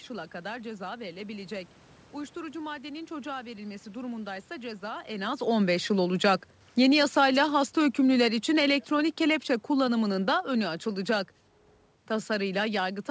yıla kadar ceza verilebilecek. Uyuşturucu maddenin çocuğa verilmesi durumundaysa ceza en az 15 yıl olacak. Yeni yasayla hasta hükümlüler için elektronik kelepçe kullanımının da önü açılacak. Tasarıyla Yargıtay